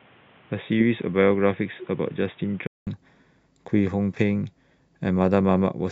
A series of biographies about Justin Zhuang Kwek Hong Png and Mardan Mamat was